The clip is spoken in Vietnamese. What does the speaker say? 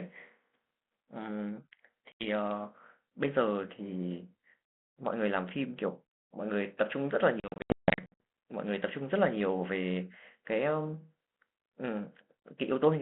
Ừm, Thì ờ, bây giờ thì mọi người làm phim, kiểu, mọi người tập trung rất là nhiều về hình ảnh, mọi người tập trung rất là nhiều về cái, a ừm, cái yếu tố hình